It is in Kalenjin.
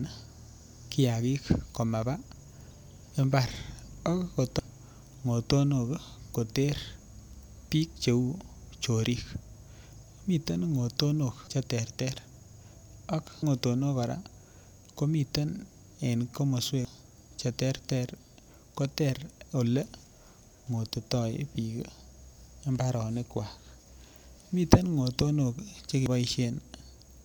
kiagik komaba mbar ak kotoreti ng'otonok koter biik cheu chorik miten ng'otonok cheterter ak ng'otonok kora koniten en komoswek cheterter koter ole ng'otitoi biik mbaronikwak ,miten ng'otonok chekeboisien